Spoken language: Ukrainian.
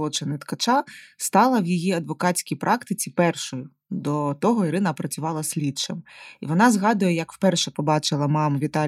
злочини ткача, стала в її адвокатській практиці першою. До того Ірина працювала слідчим, і вона згадує, як вперше побачила маму Віталія